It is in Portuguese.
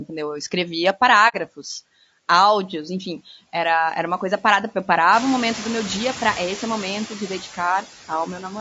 entendeu? Eu escrevia parágrafos, áudios, enfim, era, era uma coisa parada, eu parava um momento do meu dia para esse é momento de dedicar ao meu